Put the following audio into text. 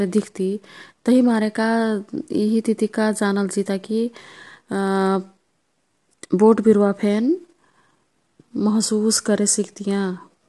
दिख्ती। तभिमारे का यिही तितीका जानल जिता की बोटविरुवा फेन महशुस करे सिक्तियाँ।